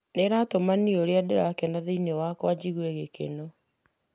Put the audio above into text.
Nĩ ĩratũma niĩ ũrĩa ndĩrakena thĩiniĩ wakwa njigue gĩkeno.